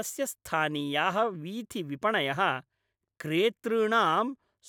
स्थानीयाः वीथिविपणयः क्रेतृणां